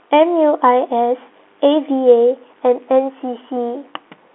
M U I S A V A and N C C